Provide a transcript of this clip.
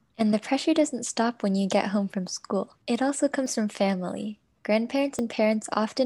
And the pressure doesn't stop when you get home from school. It also comes from family. Grandparents and parents often